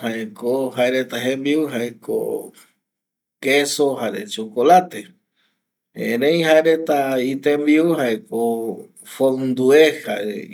jaeko jaereta jembiu jae kesu jare chokolate erei jaereta itembiu jaeko fondue